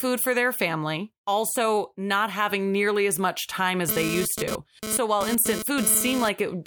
food for their family, also not having nearly as much time as they used to. So while instant food seemed like it would